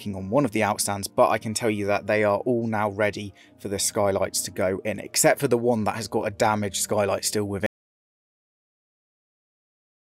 on one of the outstands, but I can tell you that they are all now ready for the skylights to go in except for the one that has got a damaged skylight still within